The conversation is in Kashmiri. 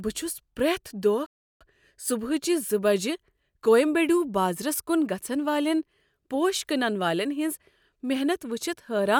بہٕ چھس پرٛیتھ دۄہ صبحٲچہ زٕ بجہ کویمبیڈو بازرس کن گژھن والین پوش کٕنن والین ہنٛز محنت وٕچھتھ حیران